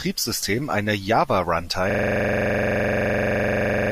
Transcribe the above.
Betriebssystem eine Java-Runtime